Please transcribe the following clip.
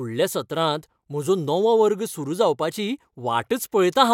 फुडल्या सत्रांत म्हजो नवो वर्ग सुरू जावपाची वाटच पळयतां हांव!